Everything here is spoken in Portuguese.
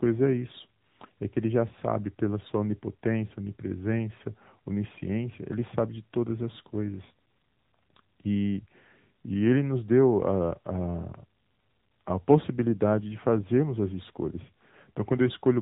coisas, é isso. É que ele já sabe, pela sua onipotência, onipresença, onisciência, ele sabe de todas as coisas. E, e ele nos deu a, a, a possibilidade de fazermos as escolhas. Então, quando eu escolho